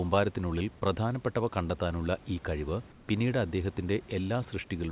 കൂമ്പാരത്തിനുള്ളിൽ പ്രധാനപ്പെട്ടവ കണ്ടെത്താനുള്ള ഈ കഴിവ് പിന്നീട് അദ്ദേഹത്തിന്റെ എല്ലാ സൃഷ്ടികളുടെയും